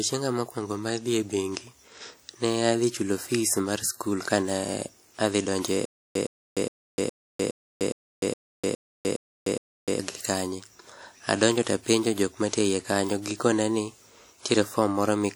Odiochienga mokwongo mar dhie bengi, ne adhi chulo fees mar school kane adhi donje gi kanye. Adonjo tapenjo jok mantie eie kanyo, gikona ni ntiere form moro